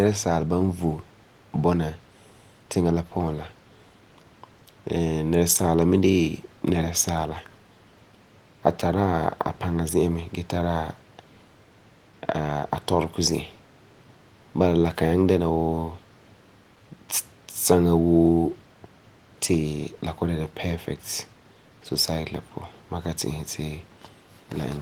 nɛresaala n boi bɔna tiŋa la puan la. Bala, la kan nyaŋɛ wuu saŋa woo ti la kɔ'ɔm dɛna perfect society la puan. Ma ka ti'isɛ ti la iŋɛ